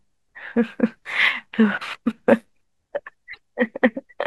तो